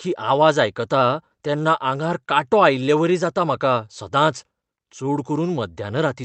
आवाज आयकतां तेन्ना आंगार कांटो आयिल्लेवरी जाता म्हाका सदांच, चड करून मध्यान रातींचो